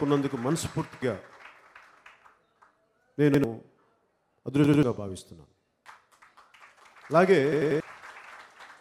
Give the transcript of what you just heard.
ఉన్నందుకు మనస్ఫూర్తిగా నేను అదృష్టంగా భావిస్తున్నాను అలాగే